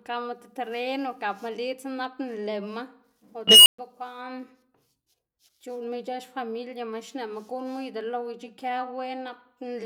ikaꞌma ti teren o gakma lidz nap nlema o bukwaꞌn c̲h̲uꞌnnma ic̲h̲ë xfamiliama xneꞌ guꞌnnmu y dela loꞌwa ic̲h̲ike wen nap nle